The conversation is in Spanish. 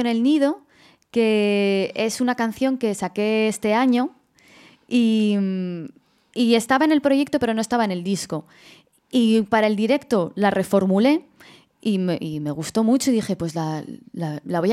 en el Nido, que es una canción que saqué este año y estaba en el proyecto pero no estaba en el disco. Y para el directo la reformulé y me, gustó mucho y dije, pues la, voy